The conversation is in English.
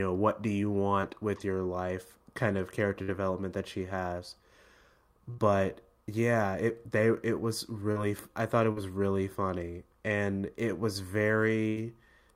know, what do you want with your life kind of character development that she has but yeah, it they it was really I thought it was really funny and it was very